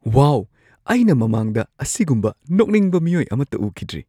ꯋꯥꯎ! ꯑꯩꯅ ꯃꯃꯥꯡꯗ ꯑꯁꯤꯒꯨꯝꯕ ꯅꯣꯛꯅꯤꯡꯕ ꯃꯤꯑꯣꯏ ꯑꯃꯠꯇ ꯎꯈꯤꯗ꯭ꯔꯤ!